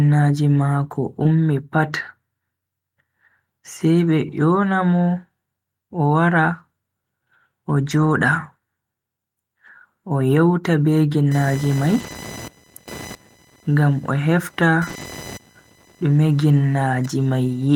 ginnaji mako ummi pat, sai be yona mo o wara o joda o yewta be ginnaji mai ngam o hefta dume ginnaji mai